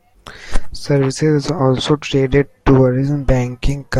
Services are also traded: tourism, banking,